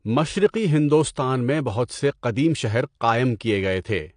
مشرقی ہندوستان میں بہت سے قدیم شہر قائم کئے گئے تھے۔